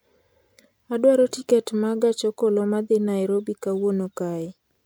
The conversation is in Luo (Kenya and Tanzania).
Adwaro tiket ma gach okoloma dhi nairobi kowuok kae